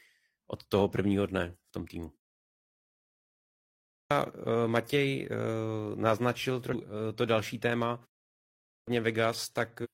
od toho prvního dne v tom týmu. teda uh, Matěj uh, naznačil uh, to další téma Vegas, tak